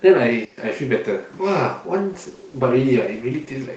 then I I feel better !wah! one but really ah it really taste like